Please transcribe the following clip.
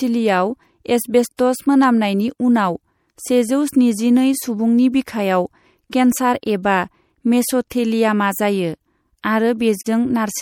मावथिलियाव asbestos मोनामनायनि उनाव, सेजौ स्निजिनै सुबुंनि बिखायाव केन्सार एबा मेस'थेलियामा जायो, आरो बेजों